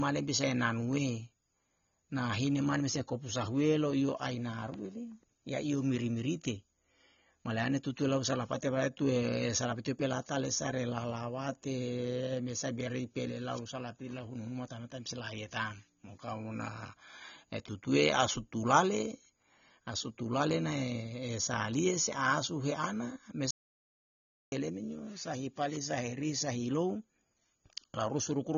mane bisae nanue na hine mane bisa kopu sahue loiyo ainarue le yaiyo miri mirite malayene tutu lau salapate tue salapeti upela tale sare lelawate mesa biare ipele lau lusa lapi lau hunu numa tame tam si laie ta'm mo kalu na etutue ausu tulale asu tulale nae esalie se asu heana mesa pele menio. sahi pali sahe ri sahi lao, lau rusu rukuru